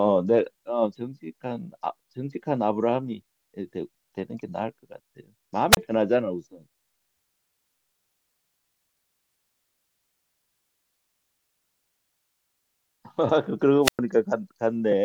어, 내, 어, 정직한 아, 정직한 아브라함이 되, 되는 게 나을 것 같아요. 마음이 편하잖아 우선. 그러고 보니까 갔, 갔네.